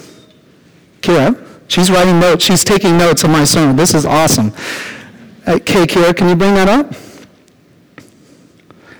Kira, she's writing notes. She's taking notes of my sermon. This is awesome. Okay, uh, Kira, can you bring that up?